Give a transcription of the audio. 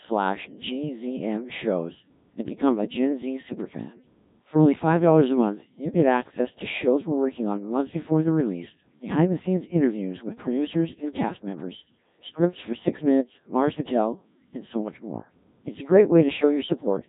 slash gzmshows and become a Gen Z superfan. For only $5 a month, you get access to shows we're working on months before they're released, behind-the-scenes interviews with producers and cast members, scripts for 6 Minutes, Mars Patel, and so much more. It's a great way to show your support